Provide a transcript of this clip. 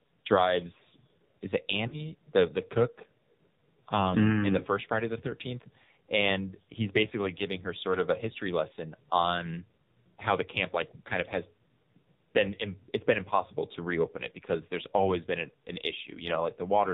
drives, is it Annie, the the cook, um, mm. in the mm. first Friday the Thirteenth, and he's basically giving her sort of a history lesson on how the camp like kind of has been it's been impossible to reopen it because there's always been an, an issue you know like the water's